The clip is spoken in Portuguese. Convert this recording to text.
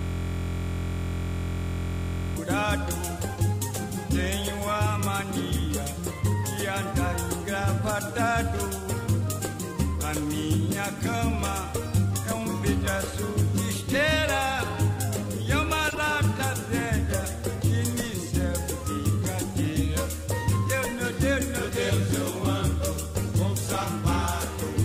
furado. Tenho a mania de andar engravatado. A minha cama é um pedaço